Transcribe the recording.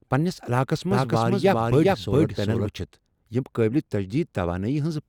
پننس علاقس منٛز واریاہ بٔڈۍ سولر پینل وچھِتھ یم قابل تجدید توانائی ہنزِ